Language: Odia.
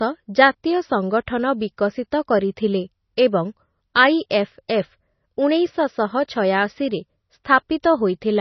ଜାତୀୟ ସଙ୍ଗଠନ ବିକଶିତ କରିଥିଲେ ଏବଂ ଆଇ.ଏଫ୍‌.ଏଫ୍‌. ଉଣେଇଶଶହ ଛୟାଅଶୀରେ ସ୍ଥାପିତ ହୋଇଥିଲା